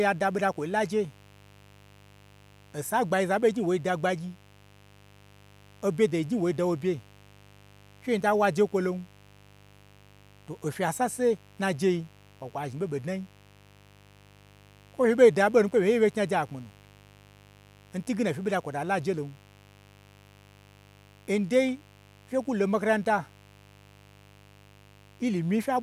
ya da ɓoda kwo la je. Osan gbagyi za ɓongnyi woi da gbagyi, obye do gnyi woi da wo bye, fyen ta waje kwolon, to ofya sase n najei, kwoi kwa zhni ɓo dnai, kwo wo ɓo da ɓo honu, kowoi ngye fye knyaje akpminu, ntwuge na ofye ɓoda kwota la je lon, n dai fye kwu lo makaranta ilimi nfya